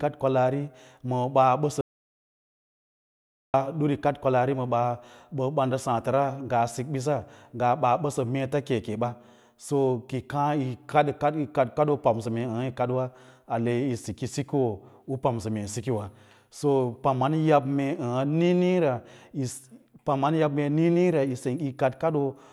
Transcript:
kaɗ kwalaari ma ɓaa ɓəsə ɗur kiyi kəd kwalaari ma ɓaa bən dəsaa təra ngaa sikɓiss ngaa ɓəsə mete ke ke ɓa so kiyi kaã yi kaɗ kaɗoo pəmsə mee ə̌ə̌ ə̌ə̌ yí kad’wa ale yi siki sikoo u pamsə mee yi sikiwa so paman yab mee niĩniĩra, paman yab mee niĩniĩra yí